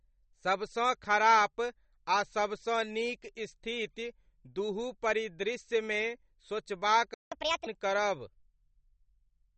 सबसँ खराप आ सबसँ नीक स्थिति दुहु परिदृश्यमे सोचबाक प्रयत्न करब।